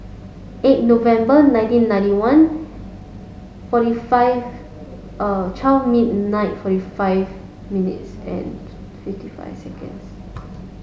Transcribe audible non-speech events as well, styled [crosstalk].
eight November nineteen ninety one forty five [hesitation] twelve midnight forty five minutes and fifty five seconds